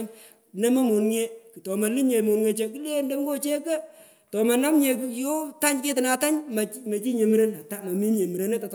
nomoy monunge, tomolunye monunge cho kulentoi onyo cheko tomanam nye yo tany kituna tany mechinye muron mominye muro noto